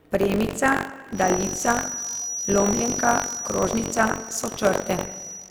Premica, daljica, lomljenka, krožnica so črte.